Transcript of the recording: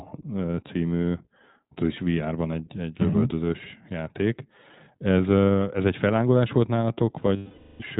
című, hát ez is VR-ban egy, egy uh-huh. lövöldözős játék. Ez, ez egy felángolás volt nálatok, vagy, is